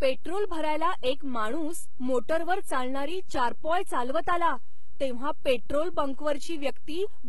petrol भरायला एक माणूस मोटरवर चालणारी चारपॉय चालवत आला तेव्हा पेट्रोल बंकवरची व्यक्ती